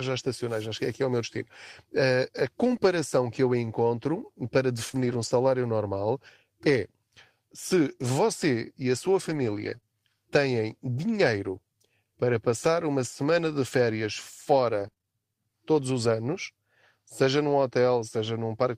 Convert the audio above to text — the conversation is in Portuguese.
já estacionei, já cheguei aqui ao meu destino. Uh, a comparação que eu encontro para definir um salário normal é se você e a sua família têm dinheiro para passar uma semana de férias fora todos os anos, seja num hotel, seja num parque